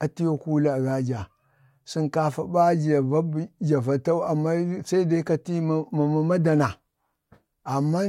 atiyo kulli a gaja sənkafa ɓa ja va tau, amma se ka ti ii madana, nanə